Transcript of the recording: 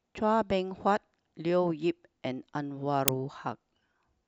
Chua Beng Huat Leo Yip and Anwarul Haque